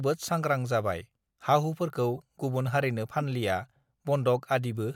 जोबोद सांग्रां जाबाय हाहुफोरखौ गुबुन हारिनो फानलिया बन्दक आदिबो